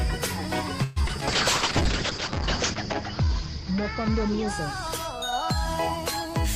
Mocondo Music.